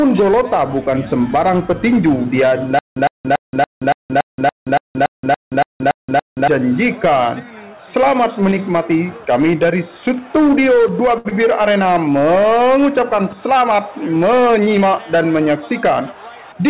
Golota bukan sembarang petinju, dia adalah menjanjikan. Selamat menikmati kami dari Studio Dua Bibir Arena mengucapkan selamat menyimak dan menyaksikan di